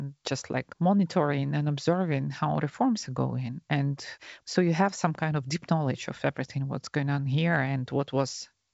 just like monitoring and observing how reforms are going. And so you have some kind of deep knowledge of everything what's going on here and what was